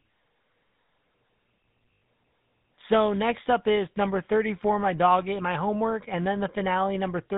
So next up is number 34, My Dog Ate My Homework, and then the finale, number